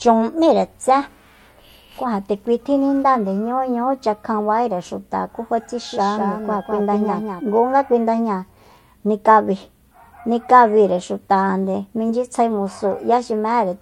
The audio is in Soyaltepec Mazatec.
chaon m'íre tsé ku ja nde kui tjinindande yujú ñujú chakjan ba'ére xuta kjua tsixande ku ja kui ndajña ngu nga kui ndajñáa nikabi nikabire xutajande minchyitsjae musúu 'ya xi mejere